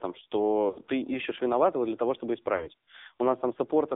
этом, что ты ищешь виноватого для того, чтобы исправить. У нас там саппорт